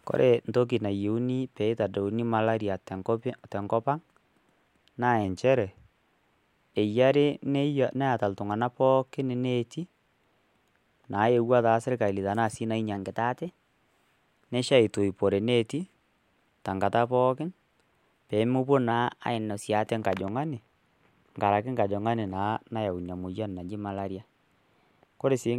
kore entoki nayouni pee eitadouni malaria tenkop ang', naa enchere, eyare neata iltung'ana pooki, ineeti, nayiewa taa sii sirkari anaa nainyagita aate, nesha aitoipore ineeti, tenkata pookin, pe mowuo naa ainosiie aate enkajang'ani, enkaraki naa enkajang'ani naa ake naa nayau ina moyiake ake naji malaria. Kore sii